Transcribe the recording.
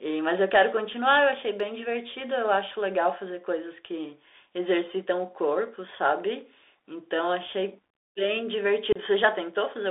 E, mas eu quero continuar, eu achei bem divertido, eu acho legal fazer coisas que exercitam o corpo, sabe? Então eu achei bem divertido. Você já tentou fazer